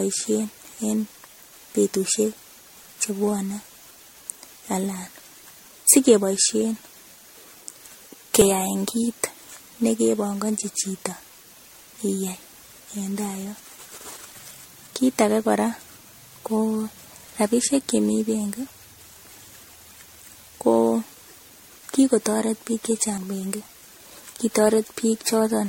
sikeboishen en betushek chebwone anan sikeboishen keyaen kit nekebongochi chito iyai en ta yon. Kit age kora ko rabishek chemi bengi ko kigotoret biik che chang bengi kitoret biiik choton